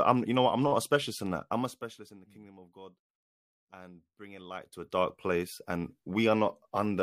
I'm you know what I'm not a specialist in that. I'm a specialist in the mm-hmm. kingdom of God and bringing light to a dark place. And we are not under